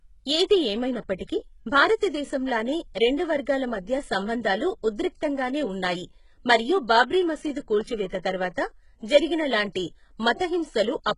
ఏది ఏమైనప్పటికీ, భారతదేశంలానే, రెండు వర్గాల మధ్య సంబంధాలు ఉద్రిక్తంగానే ఉన్నాయి మరియు బాబ్రీ మసీదు కూల్చివేత తర్వాత జరిగిన లాంటి మత హింసలు